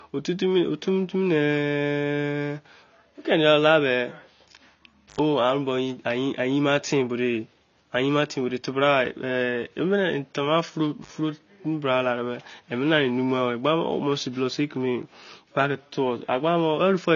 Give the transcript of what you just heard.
bo kemesei kpede fei timi ne. bo keneyoi la. be a yin ma tein bode ye tebra eni tubo ofuro fimi mubr- lade men, mene sai nunoro, mmusy sei bulon. sei. keme. oru